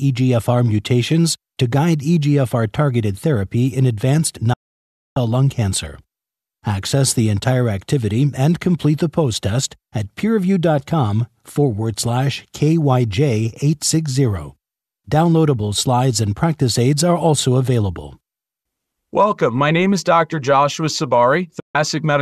EGFR Mutations to Guide EGFR Targeted Therapy in Advanced Non Cell Lung Cancer. Access the entire activity and complete the post test at peerview.com forward slash KYJ860. Downloadable slides and practice aids are also available. Welcome. My name is Dr. Joshua Sabari, thoracic medical